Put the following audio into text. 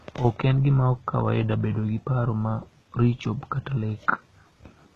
Ok en gima ok kawaida bedo gi paro ma richo kata lek